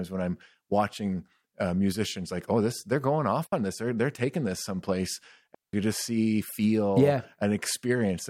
when I'm watching uh, musicians. Like, oh, this they're going off on this. They're they're taking this someplace, could just see, feel, yeah. an experience